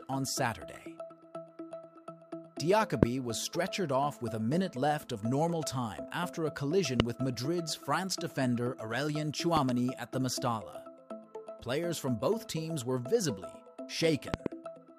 on Saturday. Diakhaby was stretchered off with a minute left of normal time after a collision with Madrid's France defender Aurelien Tchouameni at the Mestalla. Players from both teams were visibly shaken.